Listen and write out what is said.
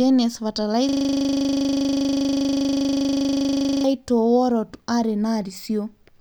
fertilizer too worot are naarisio